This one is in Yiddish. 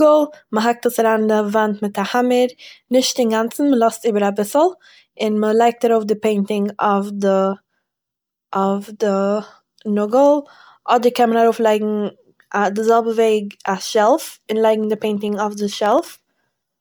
מ'האקט עס אריין אין די וואנט מיט א האמער, נישט אינגאנצן - מ'לאזט איבער אביסל, און מ'לייגט ארויף די פעינטינג אויף די- אויף די נאגל, אדער קען מען ארויפלייגן א- די זעלבע וועג א שעלף, און לייגן די פעינטינג אויף די שעלף,